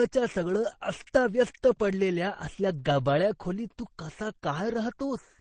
सगळं अस्ताव्यस्त पडलेल्या असल्या गबाळ्या खोलीत तू कसा काय राहतोस?